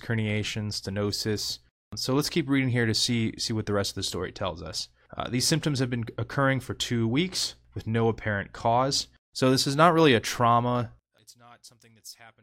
herniation, stenosis. So let's keep reading here to see see what the rest of the story tells us. Uh, these symptoms have been occurring for two weeks with no apparent cause. So this is not really a trauma. It's not something that's happened